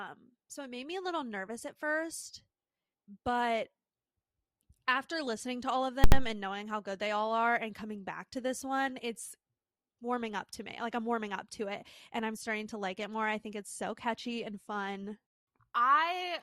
Um, so it made me a little nervous at first, but after listening to all of them and knowing how good they all are and coming back to this one, it's warming up to me. Like I'm warming up to it and I'm starting to like it more. I think it's so catchy and fun. I